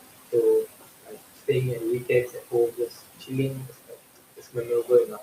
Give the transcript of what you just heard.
so like staying at the weekends at home just chilling is like is memorable enough lah